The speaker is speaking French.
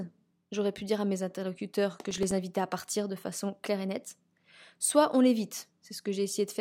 j'aurais pu dire à mes interlocuteurs que je les invitais à partir de façon claire et nette, soit on l'évite, c'est ce que j'ai essayé de faire